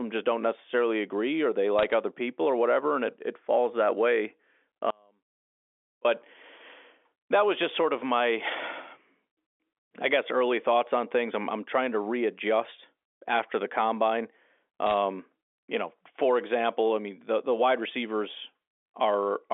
them just don't necessarily agree or they like other people or whatever, and it, it falls that way. but that was just sort of my, I guess, early thoughts on things. I'm, I'm trying to readjust after the combine. Um, you know, for example, I mean, the, the wide receivers are